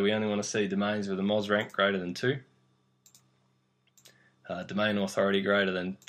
we only want to see domains with a Moz rank greater than 2, uh, domain authority greater than